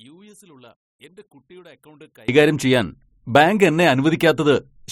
യു.എസ്സിലുള്ള എന്റെ കുട്ടിയുടെ അക്കൗണ്ട് കൈകാര്യം ചെയ്യാൻ ബാങ്ക് എന്നെ അനുവദിക്കാത്തത്